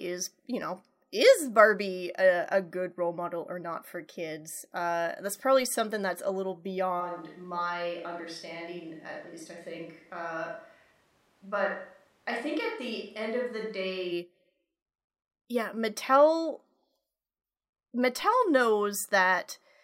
is you know is Barbie a, a, good role model or not for kids? Uh, that's probably something that's a little beyond my understanding, at least, I think. Uh, but I think at the end of the day, yeah, Mattel. Mattel knows that